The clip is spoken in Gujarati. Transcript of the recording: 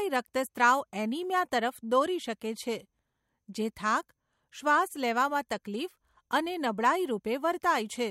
રક્તસ્રાવ એનિમિયા તરફ દોરી શકે છે જે થાક, શ્વાસ લેવામાં તકલીફ અને નબળાઈ રૂપે વર્તાય છે.